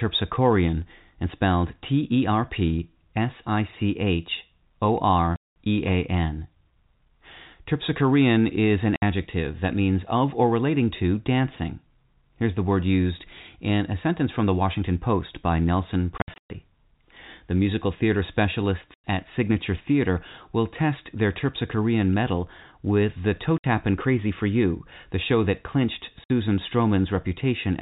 terpsichorean and spelled T E R P S I C H O R E A N. Terpsichorean is an adjective that means of or relating to dancing. Here's the word used in a sentence from the Washington Post by Nelson Pressley. The musical theater specialists at Signature Theater will test their Terpsichorean mettle with the Toe Tap and Crazy for You, the show that clinched Susan Stroman's reputation